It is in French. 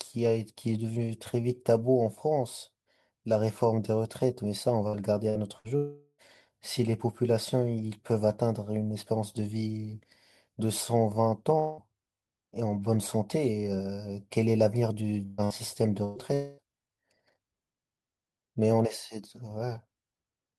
qui a, qui est devenu très vite tabou en France, la réforme des retraites, mais ça, on va le garder à notre jour. Si les populations, ils peuvent atteindre une espérance de vie de 120 ans et en bonne santé, euh, quel est l'avenir du, d'un système de retraite? Mais on essaie de, ouais,